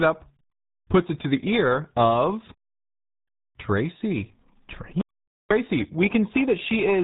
it up, puts it to the ear of Tracy. Tracy. Tracy. We can see that she is